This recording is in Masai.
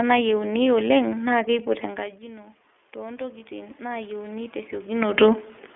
nayieuni oleng na keiput enkaji ino too ntokitin naayieuni tesiokinoto